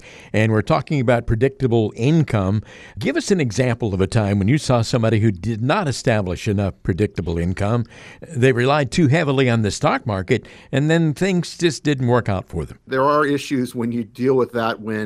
and we're talking about predictable income. Give us an example of a time when you saw somebody who did not establish enough predictable income. They relied too heavily on the stock market, and then things just didn't work out for them. There are issues when you deal with that when